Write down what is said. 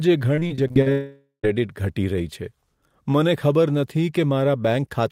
આજે ઘણી જગ્યાએ ક્રેડિટ ઘટી રહી છે. મને ખબર નથી કે મારા બેંક